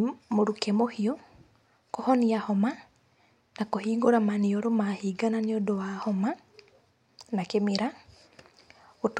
mũruki mũhiu kũhonia homa na kũhingũra manĩũrũ mahingana nĩ ũndũ wa homa na kĩmira.